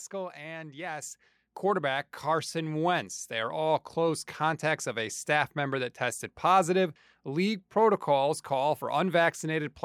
Pascal, and yes, quarterback Carson Wentz. They are all close contacts of a staff member that tested positive. League protocols call for unvaccinated